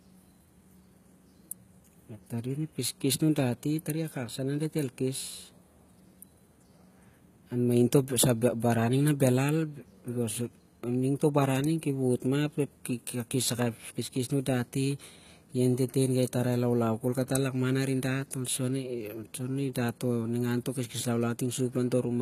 Tari onep keskes anun dati tari i- wakak sah dat el kes mahin toh baran ning nah bhelal. Ining toh baran ning ki- wo't mah api- akes sakai ep kheskhes anun dati, api kat ep tarai laulau khol kata an lakman arin dat, lartah kheskhes laulau ting ontoh